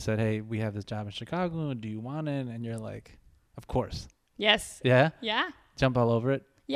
said, "Hey, we have this job in Chicago. Do you want it?" And you're like, "Of course." Yes. Yeah. Yeah. Jump all over it.